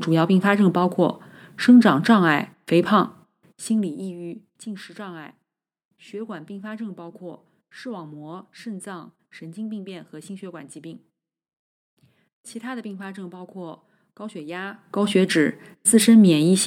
主要并发症包括生长障碍、肥胖、心理抑郁、进食障碍。血管并发症包括视网膜、肾脏、神经病变和心血管疾病。其他的并发症包括高血压、高血脂、自身免疫